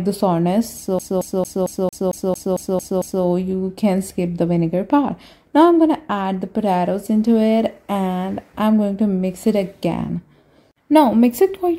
the sourness so you can skip the vinegar part now i'm gonna add the potatoes into it and i'm going to mix it again now mix it quite